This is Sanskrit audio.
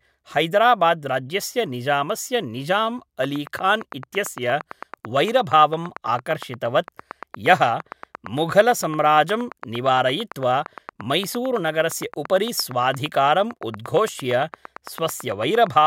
हैदराबाद्राज्यस्य निज़ामस्य निज़ाम् अलीखान् इत्यस्य वैरभावम् आकर्षितवत्, यः मुघलसम्राजं निवारयित्वा मैसूरुनगरस्य उपरि स्वाधिकारं उद्घोष्य स्वस्य वैरभावं